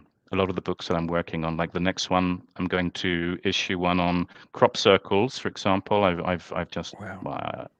a lot of the books that I'm working on. Like the next one, I'm going to issue one on crop circles, for example. I've I've I've just wow. uh,